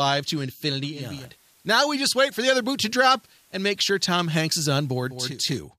five to infinity and beyond. Now we just wait for the other boot to drop and make sure Tom Hanks is on board too.